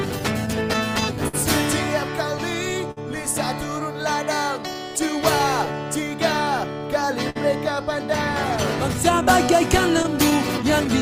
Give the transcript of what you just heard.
Setiap kali Lisa turun ladang Dua, tiga kali mereka pandang Bangsa lembu yang